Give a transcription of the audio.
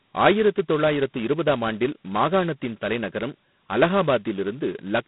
ஆயிரத்து தொள்ளாயிரத்து இருபதாம் ஆண்டில், மாகாணத்தின் தலைநகரம் அலஹாபாத்திலிருந்து